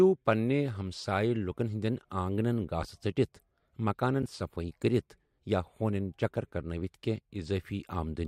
پننٮ۪نہِ ہمسٲیہ لٗكن ہندین آنگنن گھاسہٕ ژٹِتھ ، مكانن صفٲیی كرِتھ ، یا ہونین چكر كرنٲوِتھ كینہہ اِضٲفی آمدنی